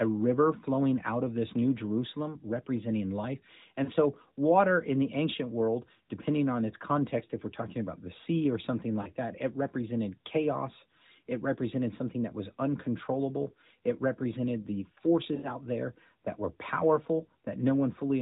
a river flowing out of this new Jerusalem representing life. And so, water in the ancient world, depending on its context, if we're talking about the sea or something like that, it represented chaos. It represented something that was uncontrollable. It represented the forces out there that were powerful, that no one fully